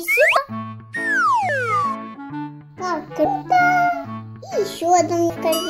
воду мне в